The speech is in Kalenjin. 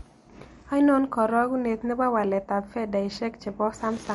Ainon karagunet ne po waletap fedaisiek chebo samsung